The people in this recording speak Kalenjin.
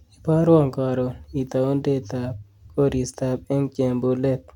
Ibarwon karon itaundetab koristob eng chembulet